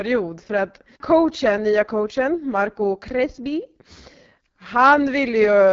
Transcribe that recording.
period. För att coachen, nya coachen, Marco Cresby, han ville ju